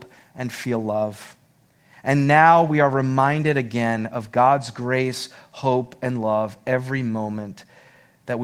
and feel love. And now we are reminded again of God's grace, hope, and love every moment that